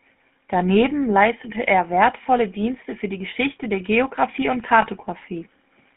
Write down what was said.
Daneben leistete er wertvolle Dienste für die Geschichte der Geografie und Kartografie.